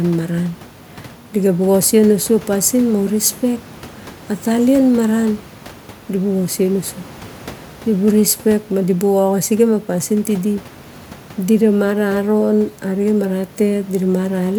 mamaran. Di ga bu osen osu. Di bu respect ma di bu ovisxam, dira ma rava